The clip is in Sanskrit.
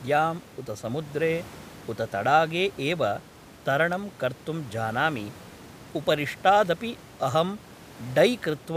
नद्यां उत समुद्रे उत तडागे एव तरणं कर्तुं जानामि उपरिष्टादपि अहं डै कृत्वा